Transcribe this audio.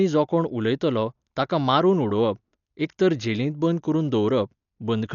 जो कोण उलयतलो, ताका मारून उडोवप, एक तर जेलींत बंद करून दवरप, बंदखणींत.